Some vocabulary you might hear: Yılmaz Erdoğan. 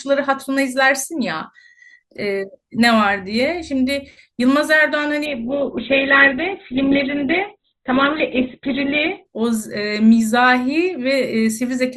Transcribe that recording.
hatırına izlersin ya. e, ne var diye. Şimdi Yılmaz Erdoğan hani bu şeylerde filmlerinde tamamıyla esprili, o z- e, mizahi ve e, sivri